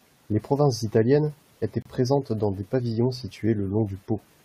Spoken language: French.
Les provinces italiennes étaient présentes dans des pavillons situés le long du Pô.